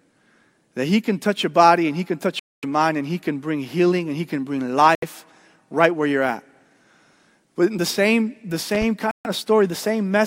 that He can touch your body and He can touch your mind and He can bring healing and He can bring life right where you're at. But the same, the same kind of story, the same